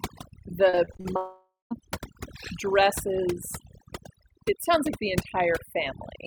the mom dresses. It sounds like the entire family.